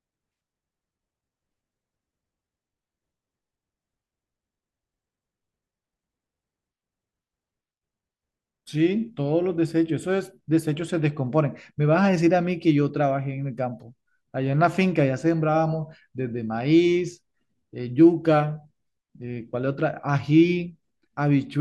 Sí, todos los desechos, esos des- desechos se descomponen. Me vas a decir a mí que yo trabajé en el campo. Allá en la finca ya sembrábamos desde maíz, eh, yuca, eh, ¿cuál otra? Ají, habichuela,